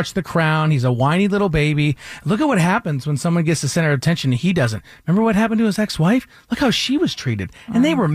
watch The Crown? He's a whiny little baby. Look at what happens when someone gets the center of attention and he doesn't. Remember what happened to his ex wife? Look how she was treated. And they mm-hmm. were